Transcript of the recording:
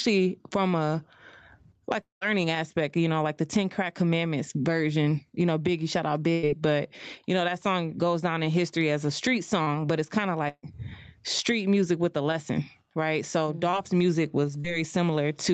actually from a like learning aspect, you know, like the 10 crack commandments version, you know, Biggie shout out Big, but you know, that song goes down in history as a street song, but it's kind of like street music with a lesson right? So mm Dolph's music was very similar to